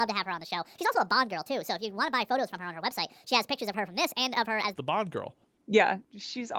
love to have her on the show. She's also a Bond girl too, so if you want to buy photos from her on her website, she has pictures of her from this and of her as the Bond girl yeah, she's